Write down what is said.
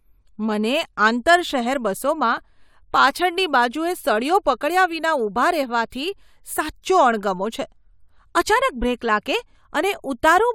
મને આંતર શહેર બસોમાં પાછળની બાજુએ સળિયો પકડ્યા વિના ઊભા રહેવાથી સાચો અણગમો છે. અચાનક બ્રેક લાગે અને ઉતારુ